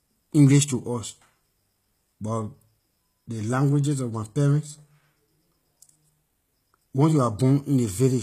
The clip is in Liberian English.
english to us buh ley languages of my parents once you are born in ley village